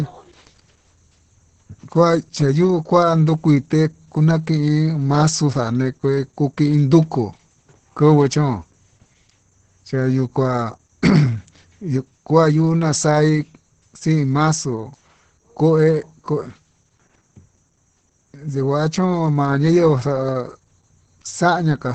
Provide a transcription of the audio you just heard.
kua chayuu kuan nduchité, kunaken maxuu xane'e kuu kindoko kangue chón chayuu kuá ¡uum! Yuu kua nuu naxaí, xii maxuu ko'é ndekuachón maneyo'o xa'á xaña